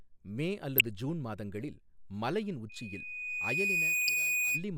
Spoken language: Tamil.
மே அல்லது ஜூன் மாதங்களில் மலையின் உச்சியில் அயலின சிராய் அல்லி